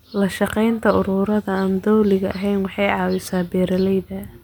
La shaqaynta ururada aan dawliga ahayn waxay caawisaa beeralayda.